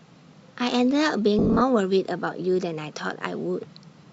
I ended up being more worried about you than I thought I would